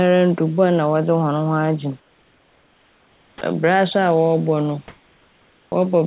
nara ndubɔn na wɔdze hɔn ho agye m'. Bra so a wɔrobɔ no, wɔbɔ